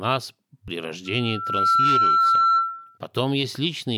нас при рождении транслируются. Потом есть личные